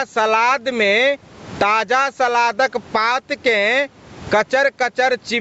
सलादमे ताजा सलाद क पात केँ कचर कचर